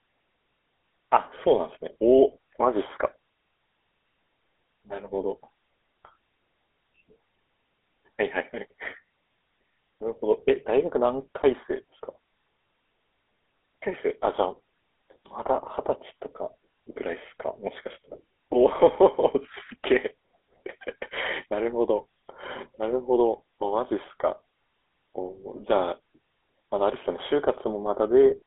あ、そうなんですね。お、マジっすか。なるほど。はいはいはい。なるほど。え、大学何回生ですか何回生あ、じゃあ、まだ二十歳とかぐらいっすかもしかしたら。おお、すげえ。なるほど。なるほど。お、マジっすか。おーじゃあ、まだあれですよね、就活もまだで、